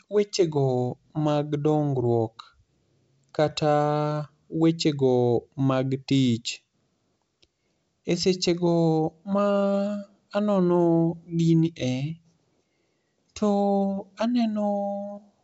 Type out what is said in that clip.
weche go mag dongruok, kata weche go mag tich. E seche go ma anono gini e, to aneno